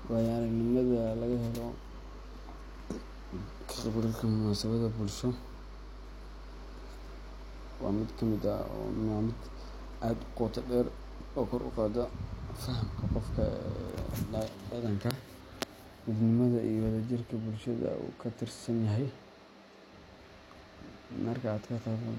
Waayo-aragnimada laga helo ka qeybgalka munaasabadaha bulshada waa mid aad u qoto dheer oo kor u qaadda fahamka qofka ee dhaqanka, midnimada, iyo wadajirka bulshada uu ka tirsanyahay. Marka aad ka qeyb